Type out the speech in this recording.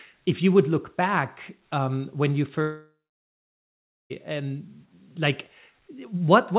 if you would look back um, when you first and like what